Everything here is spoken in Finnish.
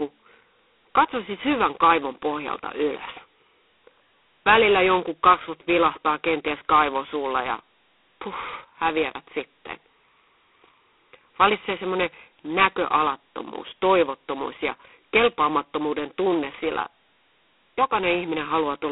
kun katso siis hyvän kaivon pohjalta ylös. Välillä jonkun kasvot vilahtaa kenties kaivosuulla ja puh, häviävät sitten. Valitsee semmoinen näköalattomuus, toivottomuus ja kelpaamattomuuden tunne, sillä jokainen ihminen haluaa tulla